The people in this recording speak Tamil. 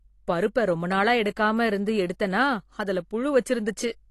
பருப்ப ரொம்ப நாளா எடுக்காம இருந்து எடுத்தேனா அதுல புழு வச்சிருந்துச்சு.